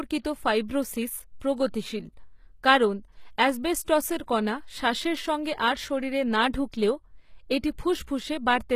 fibrosis প্রগতিশীল কারণ অ্যাসবেস্টসের কণা শ্বাসের সঙ্গে আর শরীরে না ঢুকলেও এটি ফুসফুসে বাড়তে